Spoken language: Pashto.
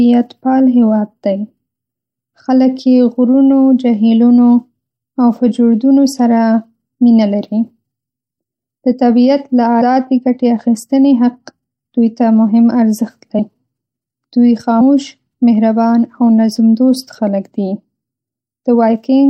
طبیعت‌پال هېواد دی، خلک یې غرونو، جهیلونو او "فجوردونو" سره مینه لري. د طبیعت له ازادې ګټې اخیستنې حق – مهم ارزښت دوی خاموش، مهربان او نظم‌دوست خلک دي. د وایکینګ